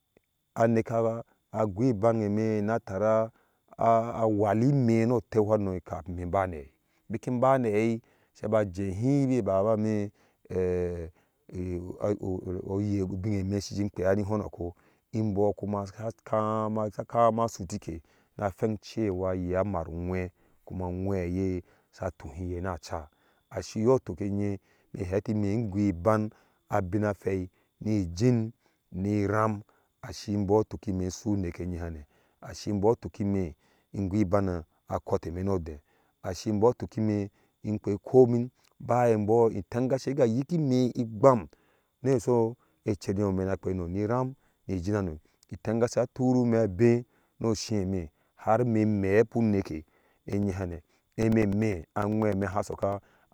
Aneke agui iban geme na tara a a wali ime no teu hano hano kamin ime mba na hai biki mba na hai saba jehi be bab me ɔyɛ ubinne me siji kpea ni hono kɔ imbɔɔ kuma sa kama sa kama sutikɛɛ na phen cewa yɛɛ maru weer kuma uwee yɛɛsa tuhi yɛɛ na ca asi yɔɔ tukɛ nye imɛɛ hefi me gui iban abinna phei ni ijin ni ram asi mbɔɔ tuki imɛɛ su neke nye hane asi mbɔɔ tuki imɛɛ ingui bana kɔtɛe in kpe koi ubin bai mbɔɔ itengashege yiki imɛɛ igbam nu su icer ŋyome me na kpei ne ni ram ni ijinano itenga she a turihimɛ abeh no shime har imɛɛ mepu neke ɛ ŋye hane emenɛ aŋwɛ mɛ ha soka